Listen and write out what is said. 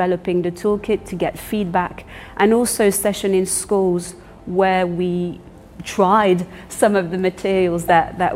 developing the toolkit to get feedback, and also a session in schools where we tried some of the materials that, that